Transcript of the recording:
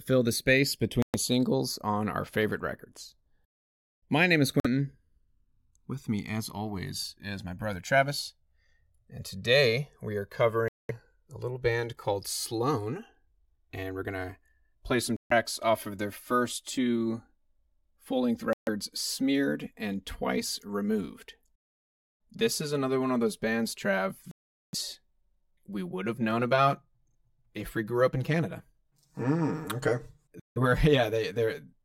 fill the space between singles on our favorite records. My name is Quentin. With me, as always, is my brother Travis. And today we are covering a little band called Sloan, and we're going to play some tracks off of their first two full length records, Smeared and Twice Removed this is another one of those bands, Trav, that we would have known about if we grew up in Canada. Mm, okay. They were, yeah, they they're